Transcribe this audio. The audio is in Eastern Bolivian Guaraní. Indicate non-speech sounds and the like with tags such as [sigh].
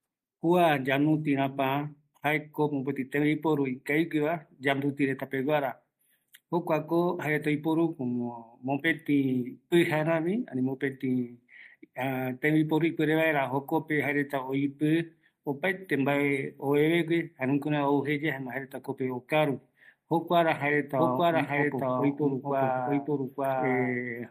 ﻿Kua yanduti räpä, jaeko mopetï tembiporu ikavigueva yanduti reta peguara, jokuako jaereta oiporu, komo mopeti pɨja rami, ani mopeti [hesitation] tembiporu ipere vaera jokope jaereta oipi, opaete mbae ovevegue, jare jukurai oa o jeyae, jaema jaereta jokope okaru, jokuara jaereta Äpo oiporu [hesitation]